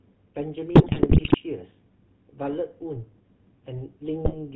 Benjamin Henry Sheares Violet Oon and Ling